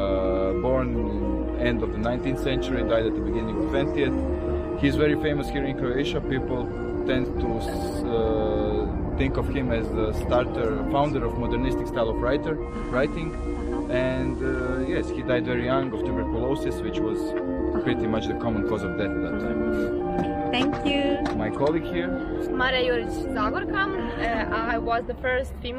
uh, born end of the 19th century, died at the beginning of 20th. He's very famous here in Croatia. People tend to uh, think of him as the starter, founder of modernistic style of writer, writing and uh, yes, he died very young of tuberculosis, which was pretty much the common cause of death at that time. Thank you. My colleague here. Maria Jurić Zagorkam. Uh, I was the first female